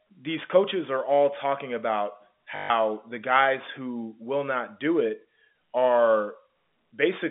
these coaches are all talking about how the guys who will not do it are